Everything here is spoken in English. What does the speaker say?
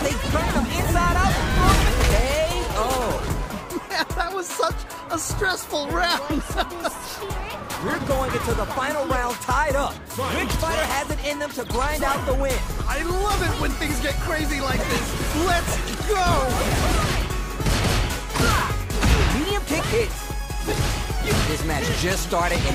they turning them inside out? Hey! Oh, that was such a stressful round. We're going into the final round tied up. Which fighter has it in them to grind out the win? I love it when things get crazy like this. Let's go! Medium kick hits. This match just started and